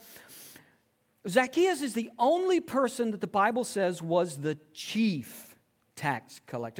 Zacchaeus is the only person that the Bible says was the chief tax collector.